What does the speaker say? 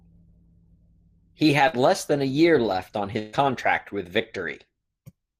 He had less than a year left on his contract with Victory.